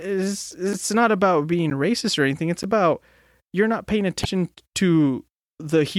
it's, it's not about being racist or anything. It's about you're not paying attention to the